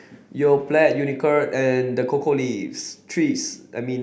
Yoplait Unicurd and The Cocoa Leaves Trees I mean